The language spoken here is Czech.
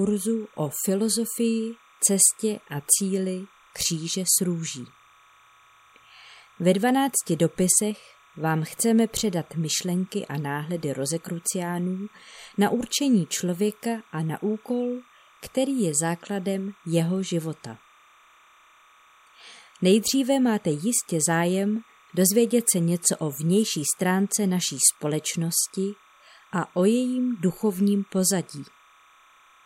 kurzu o filozofii, cestě a cíli kříže s růží. Ve dvanácti dopisech vám chceme předat myšlenky a náhledy rozekruciánů na určení člověka a na úkol, který je základem jeho života. Nejdříve máte jistě zájem dozvědět se něco o vnější stránce naší společnosti a o jejím duchovním pozadí.